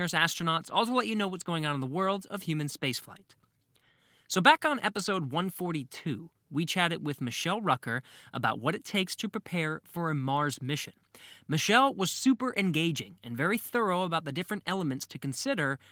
astronauts, all to let you know what's going on in the world of human spaceflight. So, back on episode 142, we chatted with Michelle Rucker about what it takes to prepare for a Mars mission. Michelle was super engaging and very thorough about the different elements to consider